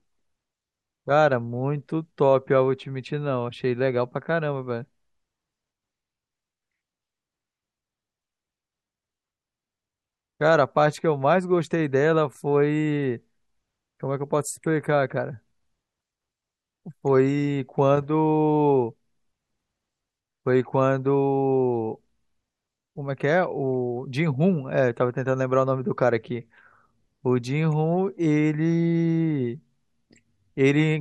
cara, muito top. Eu vou te mentir, não. Achei legal pra caramba, velho. Cara, a parte que eu mais gostei dela foi. Como é que eu posso explicar, cara? Foi quando. Foi quando. Como é que é? O Jin-Hoon. É, eu tava tentando lembrar o nome do cara aqui. O Jin-Hoon, ele. Ele